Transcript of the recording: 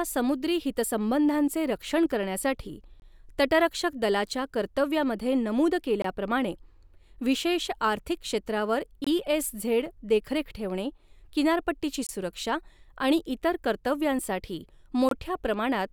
समुद्री हितसंबंधांचे रक्षण करण्यासाठी तटरक्षक दलाच्या कर्तव्यामध्ये नमूद केल्याप्रमाणे विशेष आर्थिक क्षेत्रावर ईएसझेड देखरेख ठेवणे, किनारपट्टीची सुरक्षा आणि इतर कर्तव्यांसाठी मोठ्या प्रमाणात